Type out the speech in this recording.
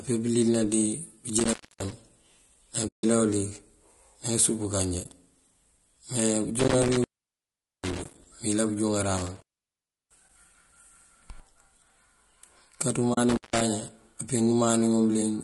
ape pëlilëna di bënjëlan ná bënjëlan uliyëk na sup kanja, me bënjúŋar mëyënlan pënjúŋaram káţ umani bëlaña apee ngëmani ngun bëling